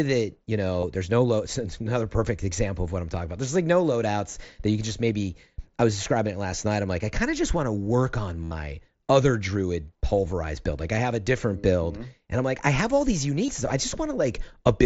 that you know there's no load another perfect example of what i'm talking about there's like no loadouts that you can just maybe i was describing it last night i'm like i kind of just want to work on my other druid pulverized build like i have a different build mm-hmm. and i'm like i have all these uniques i just want to like a